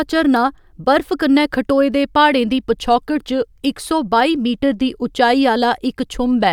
झरना, बरफ कन्नै खट्टोए दे प्हाड़ें दी पछौकड़ च इक सौ बाई मीटर दी उच्चाई आह्‌‌‌ला इक छुंभ